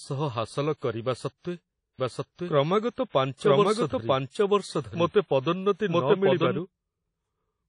ସହ ହାସଲ କରିବା ସତ୍ତ୍ୱେ, କ୍ରମାଗତ ପାଞ୍ଚ ବର୍ଷ ଧରି ମୋତେ ପଦୋନ୍ନତି ନମିଳିବାରୁ,